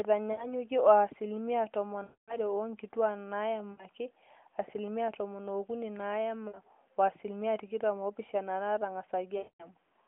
eneitanyanyuki o asilimia tomon aare oonkituaak naaemaki, asilimia tomon ookuni naaema o asilimia tikitam oopishana naatang'asaki